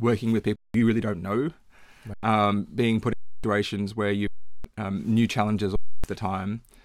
working with people you really don't know, right. um, being put situations where you've um, new challenges the time,